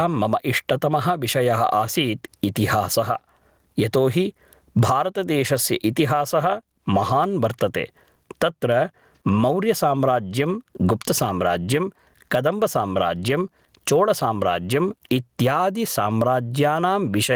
मम इष्टतमः विषयः आसीत् इतिहासः यतो हि भारतदेशस्य इतिहासः महान् वर्तते तत्र मौर्यसाम्राज्यं गुप्तसाम्राज्यं कदम्बसाम्राज्यं चोळसाम्राज्यम् इत्यादिसाम्राज्यानां